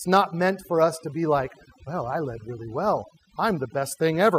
It's not meant for us to be like, well, I led really well. I'm the best thing ever.